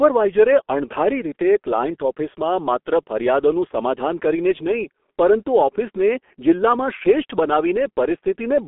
સુપરવાઇઝરે અણધારી રીતે ક્લાયન્ટ ઓફિસમાં માત્ર ફરિયાદોનું સમાધાન કરીને જ નહીં પરંતુ ઓફિસને જિલ્લામાં શ્રેષ્ઠ બનાવીને પરિસ્થિતિને